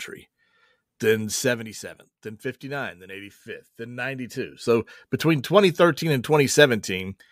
country, then 77th, then 59, then 85th, then 92. So between 2013 and 2017,